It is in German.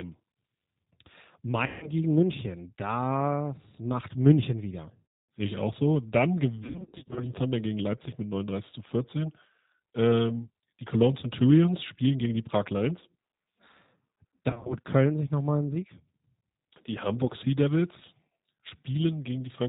Mailand gegen München. Das macht München wieder. Sehe ich auch so. Dann gewinnt die Berlin Thunder gegen Leipzig mit 39 zu 14. Ähm, die Cologne Centurions spielen gegen die Prag Lions. Da holt Köln sich nochmal einen Sieg. Die Hamburg Sea Devils spielen gegen die